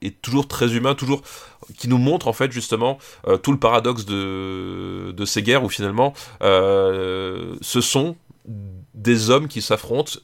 toujours très humain, toujours qui nous montre en fait justement tout le paradoxe de, de ces guerres où finalement ce sont des hommes qui s'affrontent,